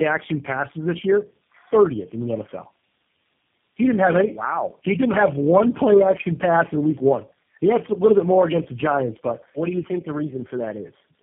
action passes this year, 30th in the NFL. He didn't have oh, any. Wow. He didn't wow. have one play action pass in week one. He had a little bit more against the Giants, but. What do you think the reason for that is?